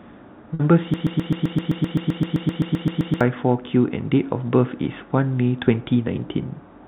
Number sequence five four Q and Date of birth IS one May twenty nineteen